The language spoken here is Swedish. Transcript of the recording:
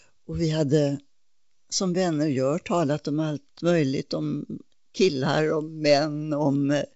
och vi hade som vänner gör talat om allt möjligt, om killar, om män, om,